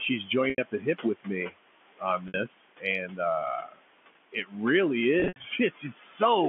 she's joined at the hip with me on this, and uh, it really is. It's, it's so